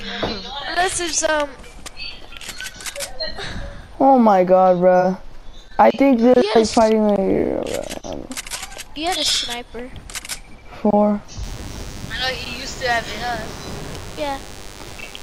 is um Oh my god, bruh. I think this is fighting right here. He had a sniper. Four. I know he used to have it, huh? Yeah.